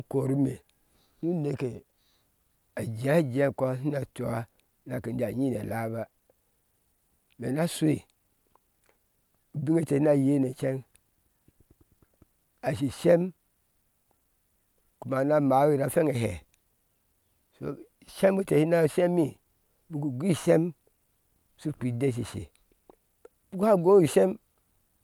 ko i ime niu neke a jea jea enko shina tua na nyi ni elaba imene shui ubiŋe ɛte na yei ne iceŋ a shi. ishem kuma ná mawi yir a fweŋ ehéé sho shem ente na shemi biku ugui ishem shukpi adeshishe bik háá gɔn ishem